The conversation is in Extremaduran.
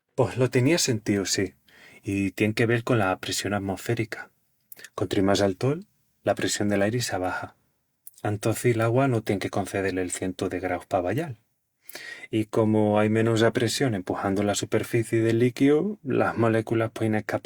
Pos lo tenía sentíu, sí... i tién que vel cola apressión amosférica... Contri más altol, l'apressión del airi s'abaxa. Antocis, l'augua no tién que concedel el cientu de graus p'aballal. I comu ai menus apressión empuxandu la superficii del liquiu, las moléculas puein escapal